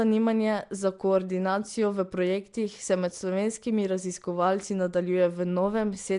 nezanimanje za koordinacijo v projektih se med slovenskimi raziskovalci nadaljuje v novem